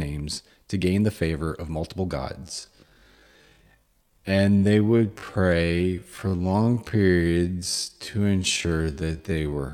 names to gain the favor of multiple gods, and they would pray for long periods to ensure that they were